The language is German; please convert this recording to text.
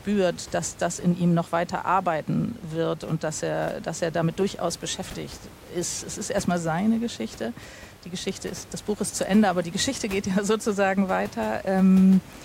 spürt, dass das in ihm noch weiter arbeiten wird und dass er, dass er damit durchaus beschäftigt ist. Es ist erstmal seine Geschichte. Die Geschichte ist, das Buch ist zu Ende, aber die Geschichte geht ja sozusagen weiter. Ähm,